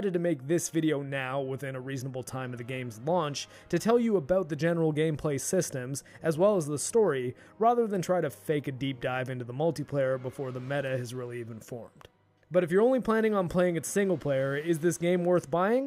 to make this video now, within a reasonable time of the game's launch, to tell you about the general gameplay systems, as well as the story, rather than try to fake a deep dive into the multiplayer before the meta has really even formed. But if you're only planning on playing it single player, is this game worth buying?